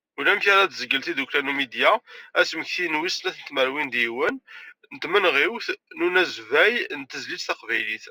Ulamek ara tezgel tdukkla Numidya asmekti wis snat n tmerwin d yiwen n tmenɣiwt n unazbay n tezlit taqbaylit.